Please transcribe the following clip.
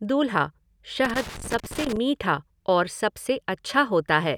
दूल्हा शहद सबसे मीठा और सबसे अच्छा होता है।